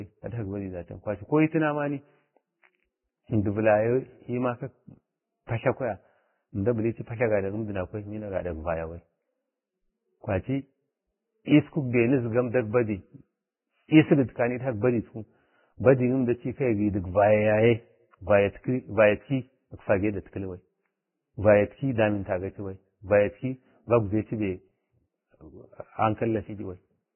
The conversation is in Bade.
adkak badai datiya kwachi har itana mani əmdi vila makak patla kwaya mda bilachi patla gadak əmdinakwai bina gadak vaya bai kwachi iskuk be nizga əmdak badai isigitkanai idkak badaitku badai gi dik vaya yaye vatjatk itfage datkilibai vayatki vagzauchi be ankalili a tlibai.